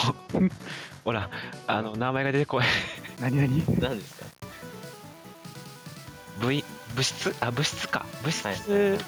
あの ほらあの名前が出てこい何何何ですか部部室あ部室か部室、はい